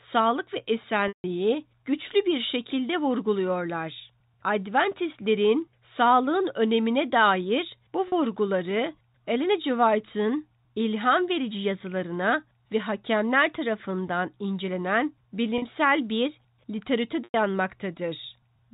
sağlık ve esenliği güçlü bir şekilde vurguluyorlar. Adventistlerin sağlığın önemine dair bu vurguları Elena White'ın ilham verici yazılarına ve hakemler tarafından incelenen bilimsel bir literatüre dayanmaktadır.